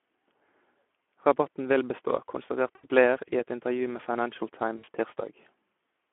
Rabatten vil bestå, konstaterte Blair i et intervju med Financial Times tirsdag.